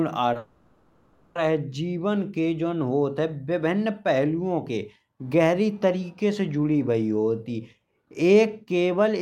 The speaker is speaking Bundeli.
अर्थ ये जीवन के जोन होत हैं। विभिन्न पहलुओं के गहरे तरीके से जुड़ी भाई होत है। एक केवल